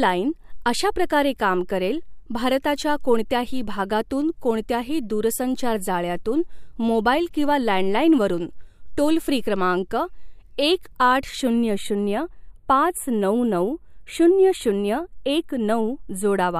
अशा प्रकारे काम करेल भारताच्या कोणत्याही भागातून कोणत्याही दूरसंचार जाळ्यातून मोबाइल किंवा लँडलाईऩवरून टोल फ्री क्रमांक एक आठ शून्य शून्य पाच नऊ नऊ शून्य शून्य एक नऊ जोडावा.